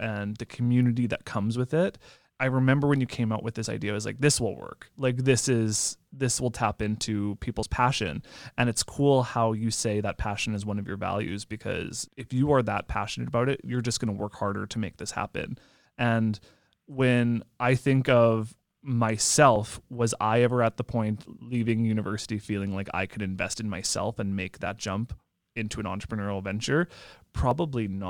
and the community that comes with it. I remember when you came out with this idea, I was like, this will work. Like this is this will tap into people's passion. And it's cool how you say that passion is one of your values because if you are that passionate about it, you're just gonna work harder to make this happen. And when I think of myself, was I ever at the point leaving university feeling like I could invest in myself and make that jump into an entrepreneurial venture? Probably